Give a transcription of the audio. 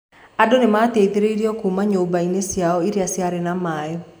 Andũ nĩ maateithirio kuuma nyũmba-inĩ ciao iria ciarĩ na maĩ.